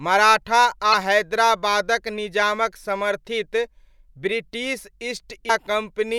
मराठा हैदराबादक निजामक समर्थित, ब्रिटिश ईस्ट कम्पनीक